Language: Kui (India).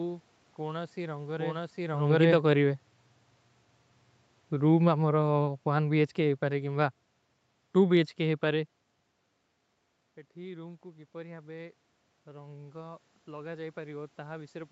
କୋନା ସୀ ରଂଗରେ ରଂଗୀ ଦୋ କରିଵେ। ରୂମ ଆମାର ପହାନ ବୀଏଚ କେ ହୈ ପରେ କିମବା, ଟୂ ବୀଏଚ କେ ହୈ ପରେ। ଇଠୀ ରୂମ କୂ କି ପରିଯାବେ ରଂଗ ଲଗା ଜାଈ ପରିଯୋ, ତହାଂ ଵିସେରୋ ପଚ୍ଚରା